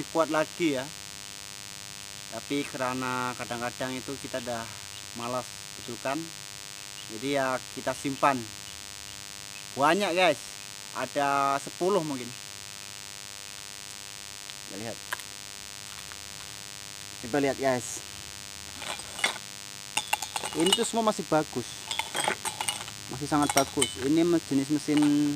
kuat lagi ya tapi karena kadang-kadang itu kita dah malas betulkan jadi ya kita simpan banyak guys ada 10 mungkin kita lihat coba lihat guys ini tuh semua masih bagus masih sangat bagus ini jenis mesin